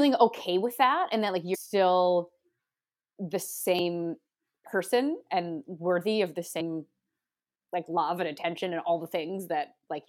okay with that and that like you're still the same person and worthy of the same like love and attention and all the things that like